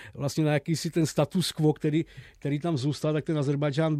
vlastně na jakýsi ten status quo, který, který tam zůstal, tak ten Azerbajdžán